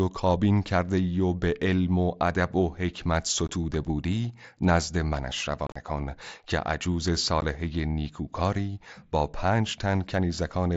و کابین کرده ای و به علم و ادب و حکمت ستوده بودی نزد منش روانه کن که عجوز صالحه نیکوکاری با پنج تن کنیزکان